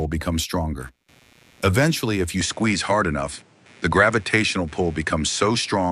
becomes stronger. Eventually, if you squeeze hard enough, the gravitational pull becomes so strong